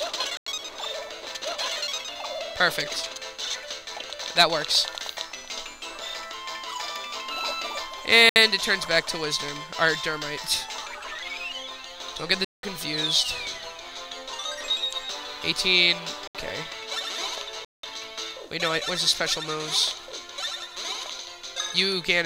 Perfect. That works. And it turns back to Wisdurm, or Durmite. Don't get the confused. 18. Okay. Wait, no, where's the special moves? You, Ganon